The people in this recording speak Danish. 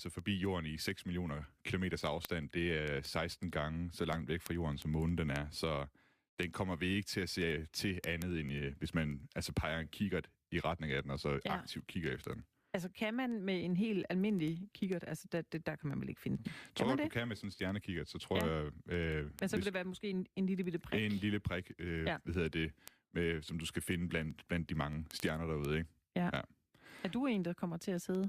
altså forbi jorden i 6 millioner kilometers afstand. Det er 16 gange så langt væk fra jorden, som månen den er, så den kommer vi ikke til at se til andet end, øh, hvis man altså peger en kikkert i retning af den, og så ja. aktivt kigger efter den. Altså, kan man med en helt almindelig kikkert, altså der, der, der kan man vel ikke finde den? Kan tror, du, du kan med sådan en stjernekikkert, så tror ja. jeg... Øh, Men så vil det være måske en, en lille bitte prik? En lille prik, øh, ja. hvad hedder det, med, som du skal finde blandt, blandt de mange stjerner derude, ikke? Ja. ja. Er du en, der kommer til at sidde?